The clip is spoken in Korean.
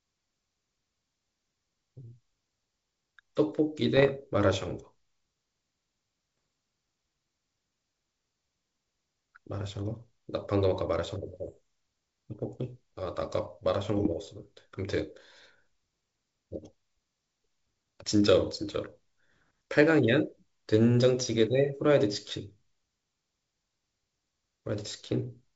떡볶이 대 마라샹궈. 마라샹궈? 나 방금 아까 마라샹궈 먹었- 먹었 아, 나 아까 마라샹궈 먹었었는데 아무튼 진짜로 진짜로 8강이야? 된장찌개 대 후라이드 치킨 후라이드 치킨